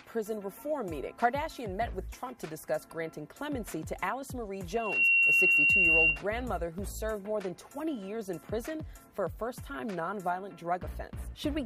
prison reform meeting. Kardashian met with Trump to discuss granting clemency to Alice Marie Johnson, a 62 year old grandmother who served more than 20 years in prison for a first time nonviolent drug offense. Should we